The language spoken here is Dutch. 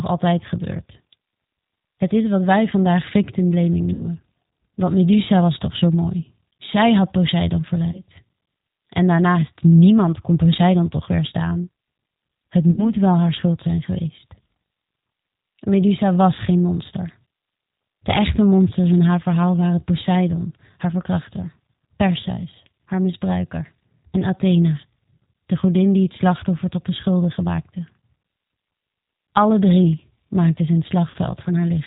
altijd gebeurt. Het is wat wij vandaag victim blaming noemen. Want Medusa was toch zo mooi. Zij had Poseidon verleid. En daarnaast niemand kon Poseidon toch weerstaan. Het moet wel haar schuld zijn geweest. Medusa was geen monster. De echte monsters in haar verhaal waren Poseidon, haar verkrachter, Perseus, haar misbruiker, en Athena, de godin die het slachtoffer tot de schuldige maakte. Alle drie maakten ze een slagveld van haar